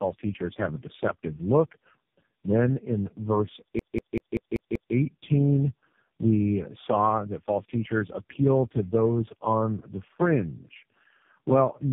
false teachers have a deceptive look. Then in verse 18, we saw that false teachers appeal to those on the fringe. Well,